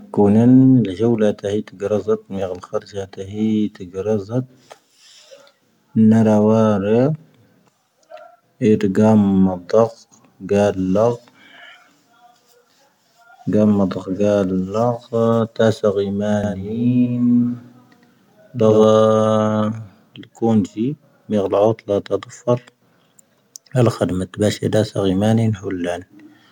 ⵏⴽoⵓⵏⵉⵏ, ⵍⵊⴰⵡⵍⴰ ⵜⴰⵀⵉⵜ ⴳⵀⴰⵔⴰⵣⴰⵜ, ⵏⵎ'ⵢⴰⴳ ⴰⵍⴽⵀⴰⴷⵊⴰⵀ ⵜⴰⵀⵉⵜ ⴳⵀⴰⵔⴰⵣⴰⵜ, ⵏⵏⴰⵔⴰⵡⴰⵔⵉⵍ, ⵉⴷⴳⴰⵎⴰ ⴷⴰⴽ ⴳⴰⵍⴰⴽ, ⵜⴰⵙⴰ ⴳ'ⵉⵎⴰⵏⵉⵏ, ⴷⴰⴳⴰ ⵍⴽoⵓⵏⵊⵉ, ⵎ'ⵢⴰⴳ ⴰⵍ'ⴰoⵜⵍⴰ ⵜⴰⴷⵓⴼⴰⵜ, ⴰⵍⴽⵀⴰⴷ ⵎⴰⵜⴱⴰⵙⵀⵉⴷ ⴰⵙⴰ ⴳ'ⵉⵎⴰⵏⵉⵏ, ⵀⵓⵍⵍⴰⵏ.